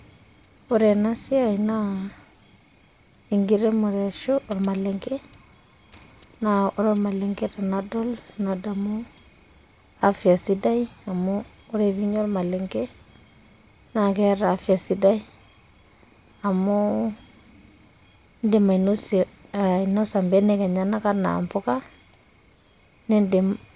Ore ena siaai naa enkiremore ashu olmalenge naa ore olmalenge tenadol nadamuu afya sidai amuu ore tiniinya olmalenge naa keeta afya sidai amu iindim ainosa imbenek enyenya naa mbuka, niindim